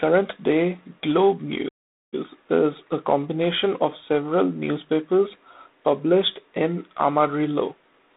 current-day "Globe-News" is a combination of several newspapers published in Amarillo.